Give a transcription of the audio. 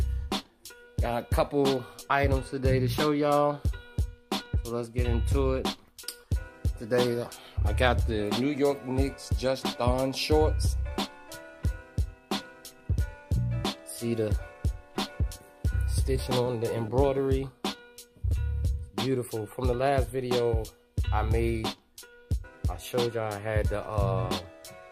Got a couple items today to show y'all. So let's get into it. Today I got the New York Knicks Just Don shorts. See the stitching on the embroidery. Beautiful. From the last video, I made. I showed y'all I had the uh